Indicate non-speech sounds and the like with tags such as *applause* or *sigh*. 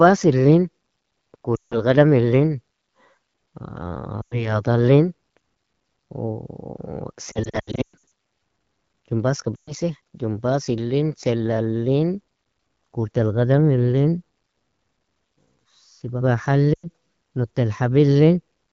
Jumbasilin, kurtalgadamilin, riyadhalin, *hesitation* salalin, jumbaska bagnise? Jumbasilin, salalin, kurtalgadamilin, si sibahalin, nottalhabilin,